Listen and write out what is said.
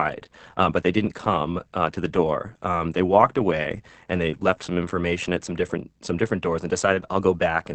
uh, but they didn't come uh, to the door. Um, they walked away and they left some information at some different some different doors and decided I'll go back and